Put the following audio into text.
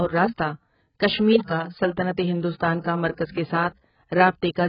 اور راستہ کشمیر کا سلطنت ہندوستان کا مرکز کے ساتھ رابطے کا